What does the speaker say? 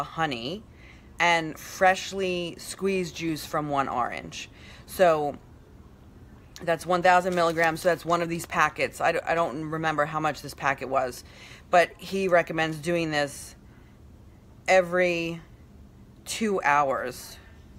honey and freshly squeezed juice from one orange. So that's 1,000 milligrams. So that's one of these packets. I d I don't remember how much this packet was, but he recommends doing this every two hours